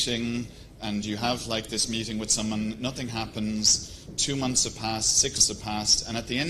meeting and you have like this meeting with someone, nothing happens. Two months have passed, six have passed, and at the end